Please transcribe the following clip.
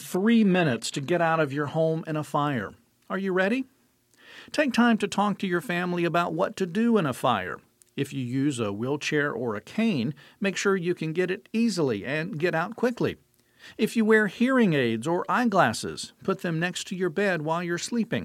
three minutes to get out of your home in a fire. Are you ready? Take time to talk to your family about what to do in a fire. If you use a wheelchair or a cane, make sure you can get it easily and get out quickly. If you wear hearing aids or eyeglasses, put them next to your bed while you're sleeping.